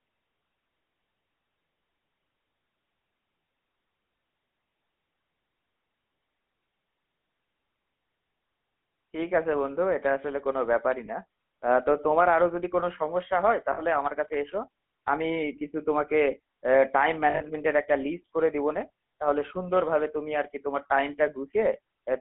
ঠিক আছে বন্ধু এটা আসলে কোনো ব্যাপারই না আহ, তো তোমার আরো যদি কোনো সমস্যা হয় তাহলে আমার কাছে এসো আমি কিছু তোমাকে টাইম ম্যানেজমেন্টের একটা লিস্ট করে দিব না তাহলে সুন্দরভাবে তুমি আর কি তোমার টাইমটা গুছিয়ে আহ,